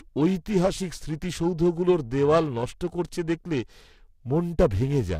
ঐতিহাসিক স্মৃতিসৌধগুলোর দেওয়াল নষ্ট করেছে দেখলে মনটা ভেঙে যায়।